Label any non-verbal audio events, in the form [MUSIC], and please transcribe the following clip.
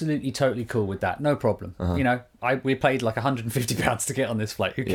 totally cool with that. No problem. Uh-huh. You know, I we paid like 150 [LAUGHS] pounds to get on this flight. Who